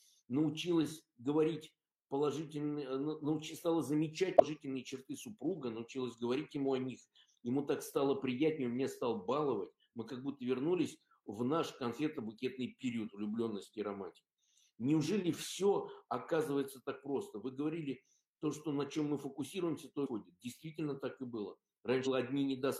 научилась говорить положительные, э, научи, стала замечать положительные черты супруга, научилась говорить ему о них. Ему так стало приятнее, он меня стал баловать. Мы как будто вернулись в наш конфетно-букетный период влюбленности и романтики. Неужели все оказывается так просто? Вы говорили, то, что на чем мы фокусируемся, то происходит. Действительно так и было. Раньше одни